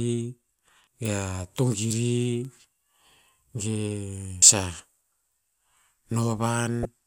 mea togiri, ge sah, novan